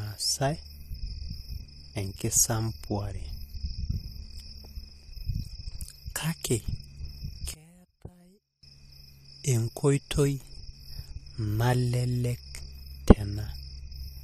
irmaasae enkisampuare kake keetae enkoitoi nalelek tena